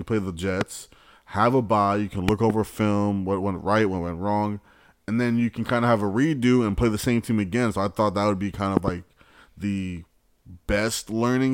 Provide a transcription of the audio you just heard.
play the Jets, have a bye, you can look over film, what went right, what went wrong, and then you can kind of have a redo and play the same team again. So I thought that would be kind of like the best learning